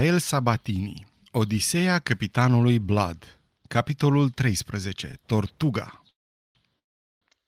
Sabatini Odiseea capitanului Blad Capitolul 13 Tortuga